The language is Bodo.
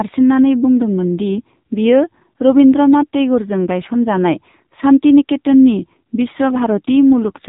नारसिन्नानै बुंदोंमोन दि बियो रबिन्द्रनाथ टैग'रजों गायसनजानाय शान्तिनिकेतननि विश्व भारती मुलुग